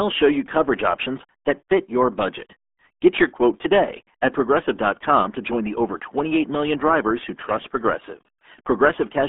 they'll show you coverage options that fit your budget. Get your quote today at progressive.com to join the over 28 million drivers who trust Progressive. Progressive